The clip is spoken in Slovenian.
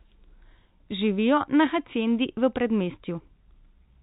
Živijo na haciendi v predmestju.